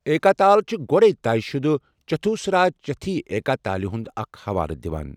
ایکا تال چھِ گۄڈے طے شُدٕ چتھوسرا جتھی ایکا تالہِ ہُنٛد اکھ حوالہٕ دِوان۔